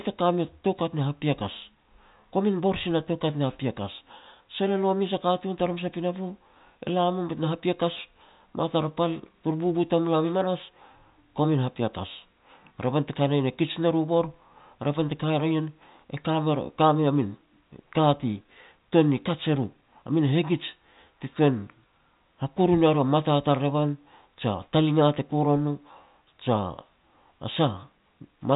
ta ka mea ta toukat ni hapiakas. Komin bor sin a toukat ni hapiakas. Sol elo a mes a katun tara mes a pinapo, e la mum bet me hapiakas mua tara pal turu bubu i tamulam i manas, komin hapiakas. Revan te ka ria ien e kij ne ru bor, revan te ka ria ien e ka mer ka mei a min ka ti tuan ni kaj eru, a min hengij ti ha kurun ia ru a min mata tar revan, jia talinga te koron or, jia a sah,